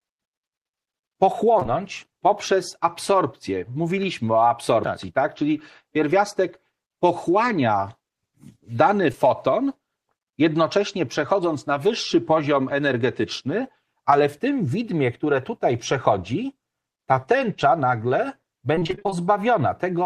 pochłonąć poprzez absorpcję. Mówiliśmy o absorpcji, tak? tak? Czyli pierwiastek pochłania dany foton, jednocześnie przechodząc na wyższy poziom energetyczny, ale w tym widmie, które tutaj przechodzi, ta tęcza nagle będzie pozbawiona tego